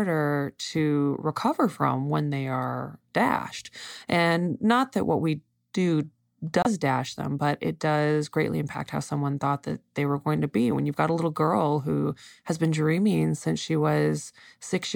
harder to recover from when they are dashed. And not that what we do does dash them, but it does greatly impact how someone thought that they were going to be. When you've got a little girl who has been dreaming since she was six